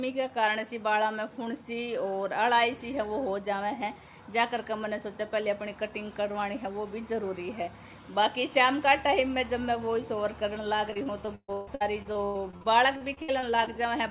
के कारण सी बाड़ा में फुंसी और अड़ाई सी है वो हो जावे हैं जा कर मैंने सोचा पहले अपनी कटिंग करवानी है वो भी ज़रूरी है बाकी शाम का टाइम में जब मैं वॉइस ओवर करने लाग रही हूँ तो बहुत सारी जो बालक भी खेलने लाग जाए हैं